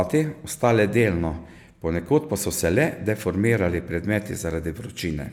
ostale delno, ponekod pa so se le deformirali predmeti zaradi vročine.